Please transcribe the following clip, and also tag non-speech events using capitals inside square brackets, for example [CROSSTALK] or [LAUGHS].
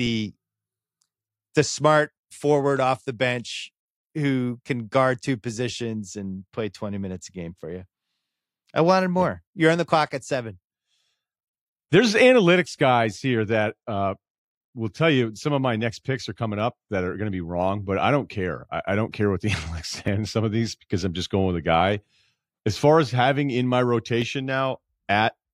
the the smart forward off the bench who can guard two positions and play 20 minutes a game for you. I wanted more. Yeah. You're on the clock at seven. There's analytics guys here that uh, will tell you some of my next picks are coming up that are going to be wrong, but I don't care. I, I don't care what the [LAUGHS] analytics say in some of these because I'm just going with a guy. As far as having in my rotation now at